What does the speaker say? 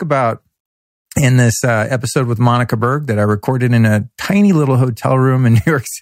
about in this uh, episode with Monica Berg that I recorded in a tiny little hotel room in New York